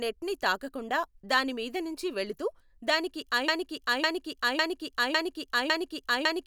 నెట్ని తాకకుండా దాని మీద నుంచి వెళుతూ దానికి